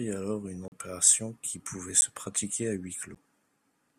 alors une opération qui pouvait se pratiquer à huis clos.